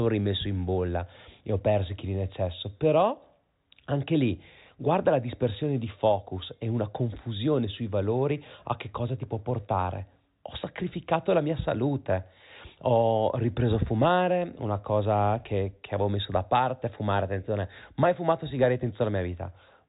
rimesso in bolla e ho perso i chili in eccesso, però anche lì guarda la dispersione di focus e una confusione sui valori a che cosa ti può portare ho sacrificato la mia salute, ho ripreso a fumare, una cosa che, che avevo messo da parte, fumare, attenzione, mai fumato sigarette in tutta la mia vita,